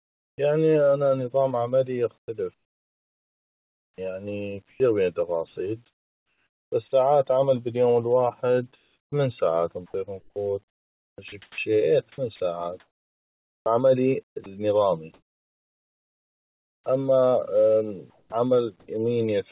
يعني أنا نظام عملي يختلف يعني كثيغ بينو تفاصيل بس ساعات عمل باليوم الواحد ثمن ساعات نطيق نقول هشكل شي أي ثمن ساعات بعملي النظامي اما عمل يمين يساغ